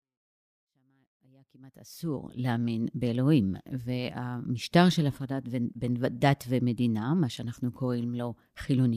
ששם היה כמעט אסור להאמין באלוהים. והמשטר של הפרדת בין, דת ומדינה, מה שאנחנו קוראים לו חילוניות,